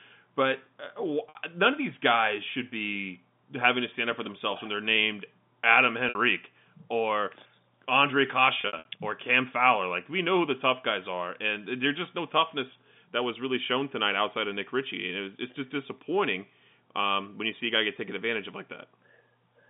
But uh, none of these guys should be having to stand up for themselves when they're named Adam Henrique or Andre Kase or Cam Fowler. Like we know who the tough guys are, and there's just no toughness that was really shown tonight outside of Nick Ritchie, and it was, it's just disappointing um, when you see a guy get taken advantage of like that.